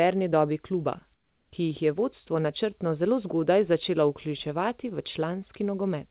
moderni dobi kluba, ki jih je vodstvo načrtno zelo zgodaj začelo vključevati v članski nogomet.